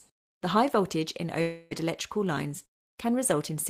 The high voltage in overhead electrical lines can result in